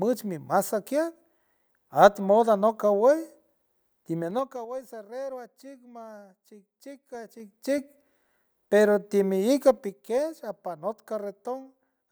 atmuch mi mas akiej at modo anok kawey y mi anok kawey cerrero ajchik ma chik chik aj chik chik pero timi ik api kej apenok carreton